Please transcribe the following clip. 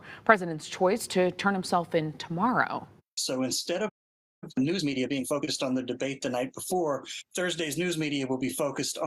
president's choice to turn himself in tomorrow. So instead of news media being focused on the debate the night before, Thursday's news media will be focused